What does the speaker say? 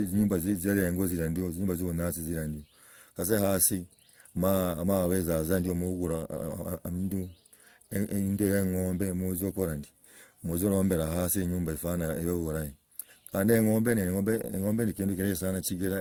tzi tziiaengo tzio buhyaei tzila ndio gatze hasi, mabetsa tza ndio mobukula endi ya eng’ombe motzia okola ndi motzia olombole hasi maenzu erwana burahi. Kandi eng’ombe ne kindu kirahi sana sichira